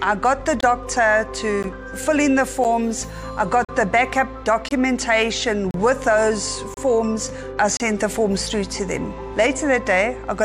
I got the doctor to fill in the forms. I got the backup documentation with those forms. I sent the forms through to them. Later that day, I got